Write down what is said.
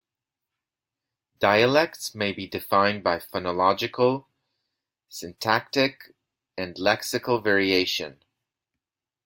Dialects may be defined by phonological, syntactic and lexical variation.